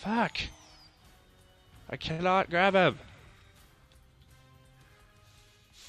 Fuck. I cannot grab him.